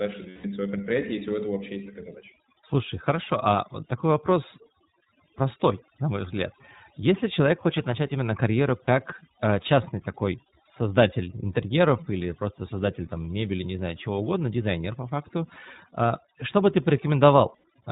дальше двигать свое предприятие, если у этого вообще есть такая задача. Слушай, хорошо, а такой вопрос простой, на мой взгляд. Если человек хочет начать именно карьеру как э, частный такой создатель интерьеров или просто создатель там мебели, не знаю, чего угодно, дизайнер по факту, э, что бы ты порекомендовал?